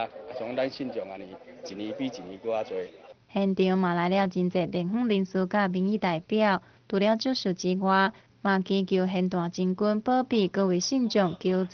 像咱信众安尼，一年比一年搁较侪。现场嘛来了真济地方人士甲民意代表，除了祝寿之外，嘛祈求现段真君保庇各位信众，求